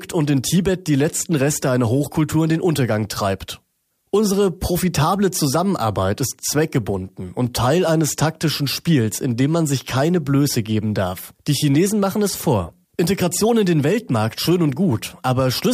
und in Tibet die letzten Reste einer Hochkultur in den Untergang treibt. Unsere profitable Zusammenarbeit ist zweckgebunden und Teil eines taktischen Spiels, in dem man sich keine Blöße geben darf. Die Chinesen machen es vor. Integration in den Weltmarkt schön und gut, aber